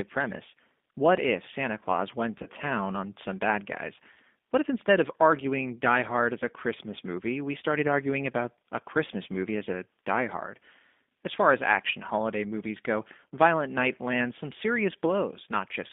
premise. What if Santa Claus went to town on some bad guys? What if instead of arguing Die Hard as a Christmas movie, we started arguing about a Christmas movie as a Die Hard? As far as action holiday movies go, Violent Night lands some serious blows, not just